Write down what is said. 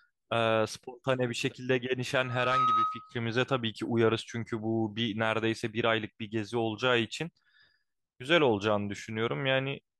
e, spontane bir şekilde gelişen herhangi bir fikrimize tabii ki uyarız. Çünkü bu bir neredeyse bir aylık bir gezi olacağı için güzel olacağını düşünüyorum. Yani